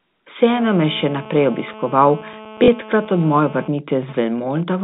Vseeno me je še naprej obiskoval, petkrat od moje vrnitve iz Belmonta